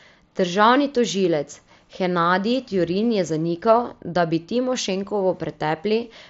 Državni tožilec Henadij Tjurin je zanikal, da bi Timošenkovo pretepli,